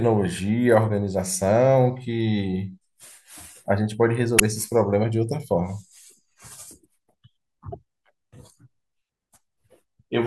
tecnologia, organização, que a gente pode resolver esses problemas de outra forma. Eu